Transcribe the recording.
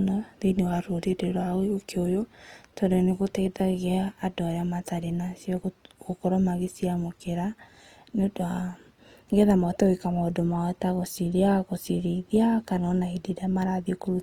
mũno, thĩiniĩ wa rũrĩrĩ rwa Ũgĩkũyũ, tondũ nĩ gũteithagia andũ arĩa matarĩ macio gũkorwo magĩciamũkĩra, nĩ ũndũ wa, nĩgetha mahote gwĩka maũndũ mao tagũcirĩa, gũcirĩithia, kana ona hĩndĩ ĩrĩa marathiĩ kũruta